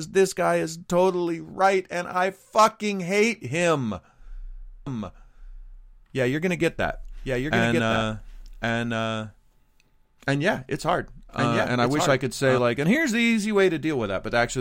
this guy is totally right and I fucking hate him. Yeah, you're going to get that. And uh and yeah, it's hard. Uh, and I wish I could say like, and here's the easy way to deal with that, but actually